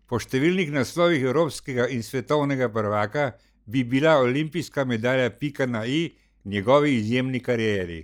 Po številnih naslovih evropskega in svetovnega prvaka bi bila olimpijska medalja pika na i njegovi izjemni karieri.